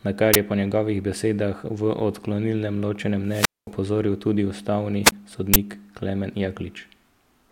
na kar je po njegovih besedah v odklonilnem ločenem opozoril tudi ustavni sodnik Klemen Jaklič.